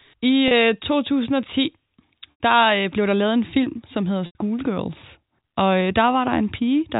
I uh, øh, 2010, der uh, blev der lavet en film, som hedder Schoolgirls. Og uh, der var der en pige, der